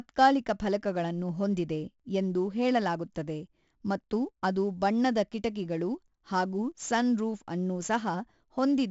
ತಾತ್ಕಾಲಿಕ ಫಲಕಗಳನ್ನು ಹೊಂದಿದೆ ಎಂದು ಹೇಳಲಾಗುತ್ತದೆ ಮತ್ತು ಅದು ಬಣ್ಣದ ಕಿಟಕಿಗಳು ಹಾಗೂ ಸನ್‌ರೂಫ್ ಅನ್ನೂ ಸಹ ಹೊಂದಿದೆ